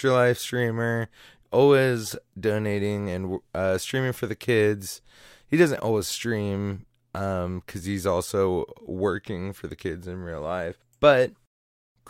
life streamer always donating and uh, streaming for the kids he doesn't always stream because um, he's also working for the kids in real life but